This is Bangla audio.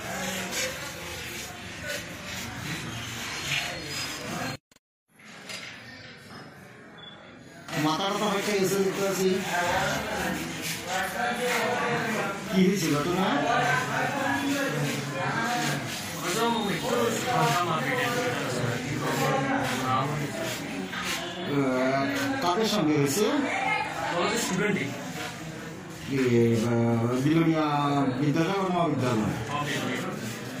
মাথাটা তো ফাইটটা গেছে দেখতে পাচ্ছি কি হয়েছে ঘটনা আজম একটু হালকা মারপিটের ব্যাপার কাদের সঙ্গে হয়েছে কলেজের স্টুডেন্টই বিদ্যাসাগর মহাবিদ্যালয়